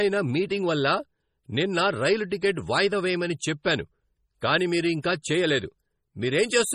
Meeting వల్ల నిన్న rail ticket వాయిదా వేయమని చెప్పాను కానీ మీరు ఇంకా చేయలేదు, మీరేం చేస్తున్నారు?